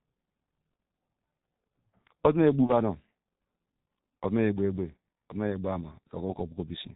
ozi ye gbo badu ozuma yen gba ekba ozima yin kba ma so kobo ghubisi